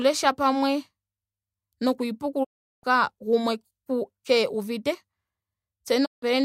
lesha pamwe noku ipukulula mpoka gumwe ka- kuuvite. Tse noofelende